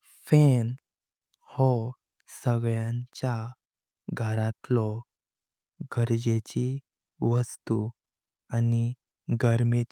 फान हो सगळ्यांचा घरातलो गरजेची वस्तू आणी गर्मेचा